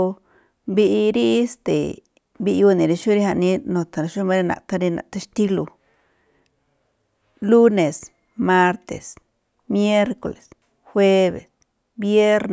mbiꞌi rí este̱e̱ꞌ, mbiꞌyuu ne̱ xó rí jaꞌnii nu̱tha̱nxo̱ꞌ xómáꞌ rí jaꞌnii na̱ꞌthán xtílo̱: lúne̱s, márte̱s, miéko̱le̱s, juébe̱, biérne̱,